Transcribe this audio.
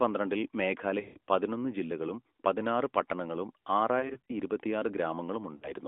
പന്ത്രണ്ടിൽ മേഘാലയയിൽ പതിനൊന്ന് ജില്ലകളും പതിനാറ് പട്ടണങ്ങളും ആറായിരത്തി ഇരുപത്തിയാറ് ഗ്രാമങ്ങളും ഉണ്ടായിരുന്നു.